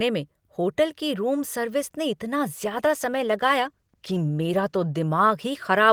में होटल की room service ने इतना ज़्यादा समय लगाया कि मेरा तो दिमाग ही खराब